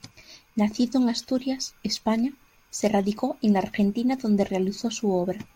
Nacido en Asturias, España, se radicó en la Argentina donde realizó su obra.